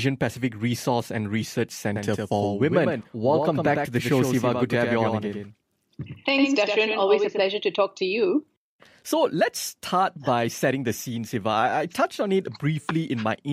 Asian Pacific Resource and Research Center for Women. Welcome back to the show, Siva. Good to have you on again. Thanks, Dashran. Always a pleasure to talk to you. So let's start by setting the scene, Siva. I touched on it briefly in my